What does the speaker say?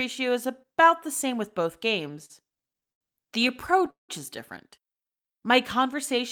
ratio is about the same with both games. The approach is different. My conversations